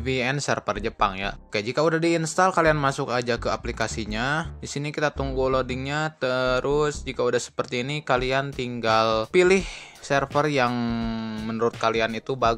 VPN server Jepang ya. Oke, jika udah diinstal kalian masuk aja ke aplikasinya. Di sini kita tunggu loadingnya terus jika udah seperti ini kalian tinggal pilih server yang menurut kalian itu bagus